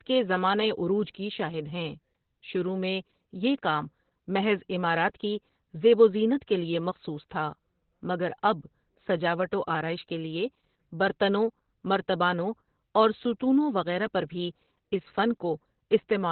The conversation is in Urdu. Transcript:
کے زمانہ عروج کی شاہد ہیں شروع میں یہ کام محض عمارات کی زیب و زینت کے لیے مخصوص تھا مگر اب سجاوٹ و آراٸش کے لیے برتنوں، مرتبانوں اور ستونوں وغیرہ پر بھی اس فن کو استعمال